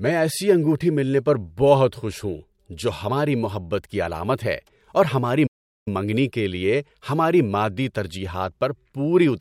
میں ایسی انگوٹھی ملنے پر بہت خوش ہوں جو ہماری محبت کی علامت ہے اور ہماری منگنی کے لیے ہماری مادی ترجیحات پر پوری